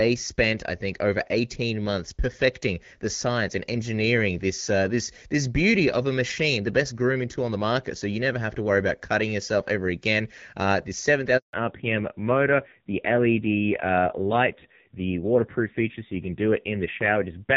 they spent, I think, over 18 months perfecting the science and engineering this uh, this this beauty of a machine, the best grooming tool on the market. So you never never have to worry about cutting yourself ever again. Uh, the 7,000 RPM motor, the LED uh, light, the waterproof feature, so you can do it in the shower. Just